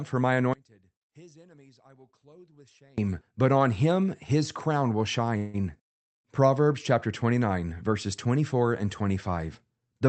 for my anointed. His enemies I will clothe with shame, but on him his crown will shine. Proverbs chapter 29, verses 24 and 25. The